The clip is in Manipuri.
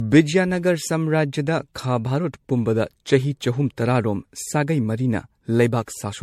ꯕꯤꯖꯌꯅꯒꯔ ꯁꯥꯝꯔꯥꯖ꯭ꯌꯗ ꯈꯥ ꯚꯥꯔꯠ ꯄꯨꯝꯕꯗ ꯆꯍꯤ ꯆꯍꯨꯝ ꯇꯔꯥ ꯔꯣꯝ ꯁꯥꯒꯩ ꯃꯔꯤꯅ ꯂꯩꯕꯥꯛ ꯁꯥꯁꯣꯟ